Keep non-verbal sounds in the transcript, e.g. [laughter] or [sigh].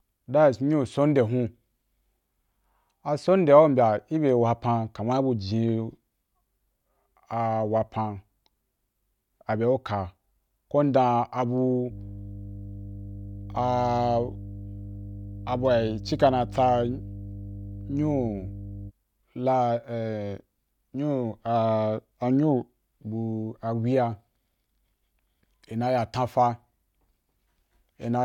That’s nyu sunday hun, a sunday u bya i be wapan kaman bu jin a wapan abya uka, ko indan abu [hesitation] abua i cika na tsa nyu la e nyu [hesitation] nyu bu a wi’a i na ya tan fa, i na